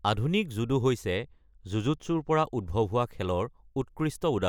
আধুনিক জুডো হৈছে জুজুটছুৰ পৰা উদ্ভৱ হোৱা খেলৰ উৎকৃষ্ট